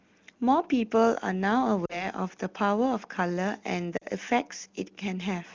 more people are now aware of the power of colour and the effects it can have